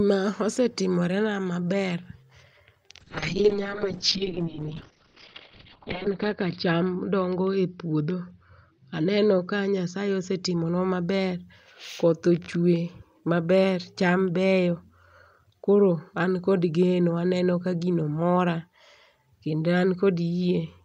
ma osetimore na maber ahinya ma chiegni ni en kaka cham dongo e puodho. Aneno ka nyasaye osetimonwa ma ber koth ochwe ma ber ,cham beyo koro an kod geno aneno ka gino mora kendo an kod yie